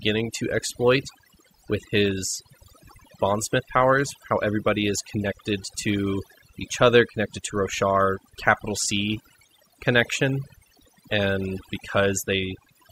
beginning to exploit with his bondsmith powers how everybody is connected to each other connected to roshar capital c connection and because they